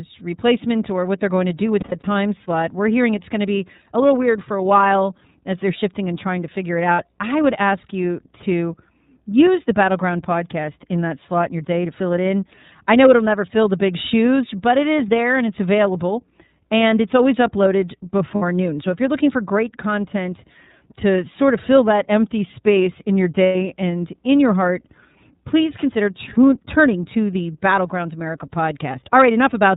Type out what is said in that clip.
his replacement or what they're going to do with that time slot. We're hearing it's going to be a little weird for a while as they're shifting and trying to figure it out. I would ask you to use the Battleground podcast in that slot in your day to fill it in. I know it'll never fill the big shoes, but it is there and it's available and it's always uploaded before noon. So if you're looking for great content to sort of fill that empty space in your day and in your heart, please consider tu- turning to the Battleground America podcast. All right, enough about